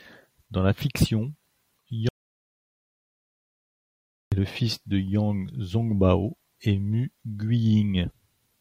Dans la fiction, Yang est le fils de Yang Zongbao et Mu Guiying.